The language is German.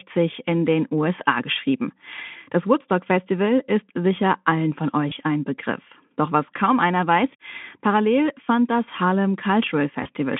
in den USA geschrieben. Das Woodstock Festival ist sicher allen von euch ein Begriff. Doch was kaum einer weiß, parallel fand das Harlem Cultural Festival